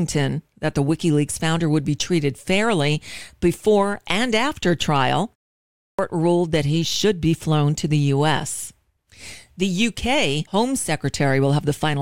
Washington that the WikiLeaks founder would be treated fairly before and after trial, the court ruled that he should be flown to the U.S. The UK Home Secretary will have the final